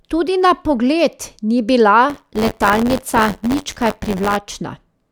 Tudi na pogled ni bila letalnica nič kaj privlačna.